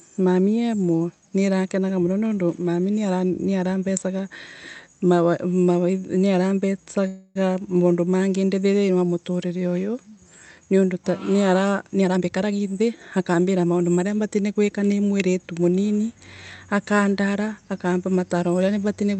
nanire emunirakenaga muno niundu nonire niarambecaga maw niarambecaga maundu mengi ni muturire wauyu. Nondu tanairaniarambi karagi nthi akambira maundu maria mvatie ni gwika ni mwiritu muriri akandora akamva mataro maria mvatie ni